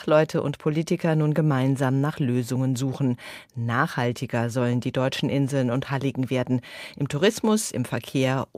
Fachleute und Politiker nun gemeinsam nach Lösungen suchen. Nachhaltiger sollen die deutschen Inseln und Halligen werden. Im Tourismus, im Verkehr